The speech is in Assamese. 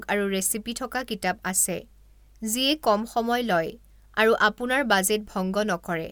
আৰু ৰেচিপি থকা কিতাপ আছে যিয়ে কম সময় লয় আৰু আপোনাৰ বাজেট ভংগ নকৰে।